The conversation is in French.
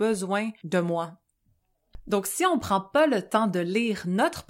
besoin de moi. Donc si on prend pas le temps de lire notre